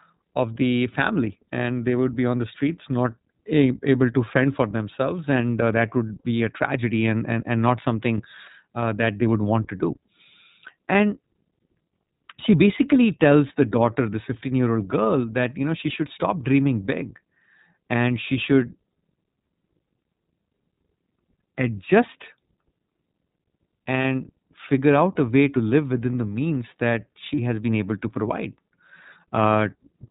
of the family and they would be on the streets not a- able to fend for themselves and uh, that would be a tragedy and and, and not something uh, that they would want to do and she basically tells the daughter, this 15 year old girl, that, you know, she should stop dreaming big and she should adjust and figure out a way to live within the means that she has been able to provide uh,